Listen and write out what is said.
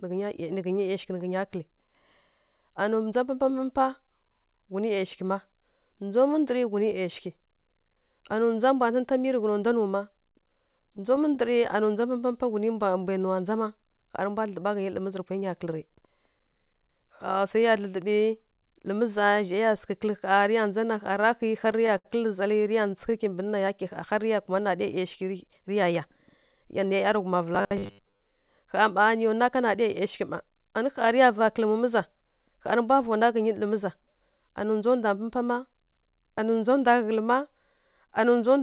nǝ ghǝnyi nǝ ghǝnyi ˈyashighǝ nǝ ghǝnya to, anuwi ndza mpǝ mpá ghuni ˈyashighǝ má ndzaw mǝ ndǝrǝ ghunǝ ˈyashighǝ. Anuwi ndza ndwa ntǝnta miyi tǝghǝna ndwa nu ma, ndzaw mǝ ndǝrǝ anuwi mpǝ mpá ghni mbwai nuwa ndza má, ƙha rǝ mbwa mbwa dlǝdlǝɓa ká ghǝnyi lǝ miza pwai nya kǝlǝ rǝ, ƙha swai ya dlǝdlǝɓǝ lǝ miza zhai ya sǝghǝ kǝlǝ ƙha, rǝ ya ndza na ƙha ra ghǝi har rǝ ya kǝlǝ zali rǝ ya sǝghǝ kimbǝ nǝ yake ƙha har rǝ ya kumanǝ naɗǝ ˈyashighǝ rǝ rǝ ya ya zha nai ˈyarǝghuma vǝla ká zhi. Ƙha mma nǝya nwa ka naɗǝya ˈyashighǝ mma ani ƙha rǝ ya va kǝlǝ mu miza, ƙha rǝ mbwa va nwa ká ghǝnyi lǝ miza anuwi ndza ndwa mpá má, anuwi ndza ndwa ghǝlǝ má, anuwi ndza